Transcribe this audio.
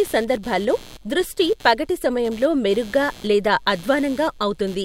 సందర్భాల్లో, దృష్టి పగటి సమయంలో మెరుగ్గా లేదా అధ్వాన్నంగా అవుతుంది.